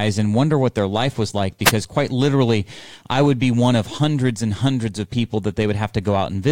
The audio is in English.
and wonder what their life was like because, quite literally, I would be one of hundreds and hundreds of people that they would have to go out and